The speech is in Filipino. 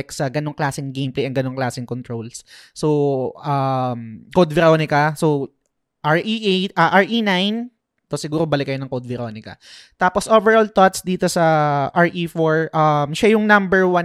sa ganong klaseng gameplay and ganong klaseng controls. So, um, Code Veronica, so RE8, uh, RE9, to siguro balik kayo ng Code Veronica. Tapos overall thoughts dito sa RE4, um, siya yung number one